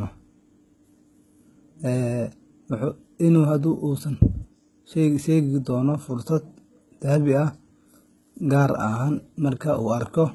in haddii uusan hadda iibsan, uu seegi doono fursad dahabi ah, gaar ahaan marka uu arko